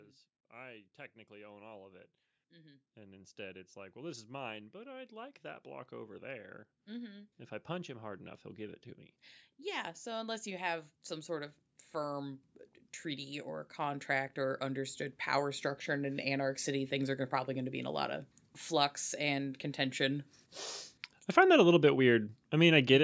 mm-hmm. I technically own all of it. Mm-hmm. And instead, it's like, well, this is mine, but I'd like that block over there. Mm-hmm. If I punch him hard enough, he'll give it to me. Yeah. So, unless you have some sort of firm treaty or contract or understood power structure in an anarch city, things are probably going to be in a lot of flux and contention. I find that a little bit weird. I mean, I get